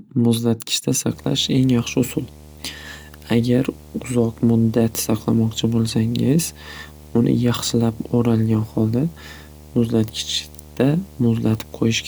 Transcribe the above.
muzlatgichda saqlash eng yaxshi usul. Agar uzoq muddat saqlaqmochi bo'lsangiz uni yaxshilab o'ralgan holda muzlatgichda muzlatib qo'yish